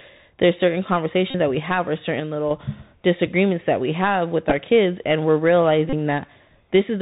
there's certain conversations that we have or certain little disagreements that we have with our kids and we're realizing that this is